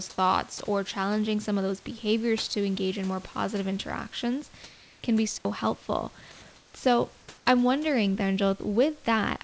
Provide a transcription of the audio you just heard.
thoughts or challenging some of those behaviors to engage in more positive interactions can be so helpful. So, I'm wondering, Dhanjot, with that,